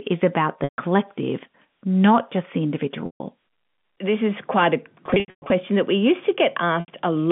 is about the collective, not just the individual. This is quite a critical question that we used to get asked a